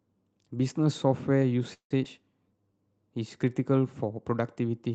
business software usage is critical for productivity